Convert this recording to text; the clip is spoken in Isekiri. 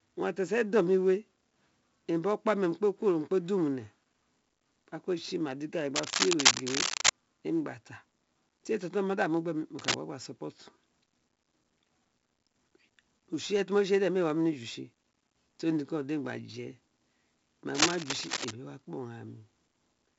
Esén don mi we ẹmi bi okpa mi mí o kpẹ kuworo mọ kpe du mune ka kpe tsi ima diga we gba fs ewe regin weu di emi gba taa tie to joten mr má mada bs kạ gba gba utse bem tse we kpa ọrandan tbu gba aghọan ren tr wé me wa nemí ja vi nikò déma je istori mò ma fu tsu ebi wa kpa